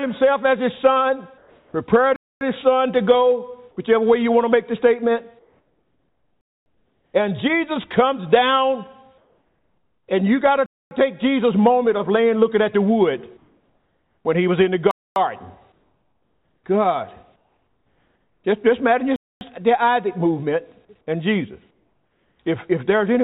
himself as his son, prepared his son to go, whichever way you want to make the statement. And Jesus comes down, and you got to take Jesus' moment of laying looking at the wood when he was in the garden. God, just, just imagine just the Isaac movement and Jesus. If, if there's any